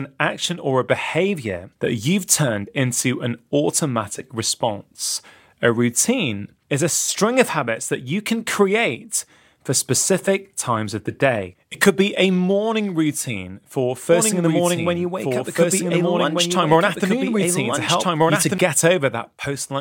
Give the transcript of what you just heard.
an action or a behavior that you've turned into an automatic response. A routine is a string of habits that you can create for specific times of the day. It could be a morning routine for first thing in the morning when you wake up. It could be a lunchtime or an afternoon routine to help you to get over that post